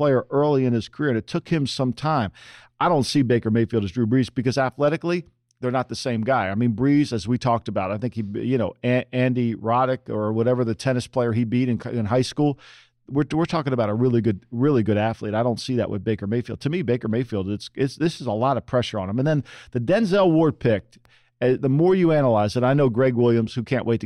player early in his career, and it took him some time. I don't see Baker Mayfield as Drew Brees because athletically, they're not the same guy. I mean, Brees, as we talked about, I think he, you know, a- Andy Roddick or whatever the tennis player he beat in, in high school, we're, we're talking about a really good, really good athlete. I don't see that with Baker Mayfield. To me, Baker Mayfield, it's, it's this is a lot of pressure on him. And then the Denzel Ward picked. Uh, the more you analyze it, I know Gregg Williams, who can't wait to